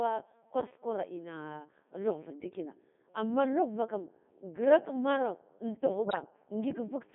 kore ina lugva ndikina amma lugva kam girakmara intughɓa ngik vuk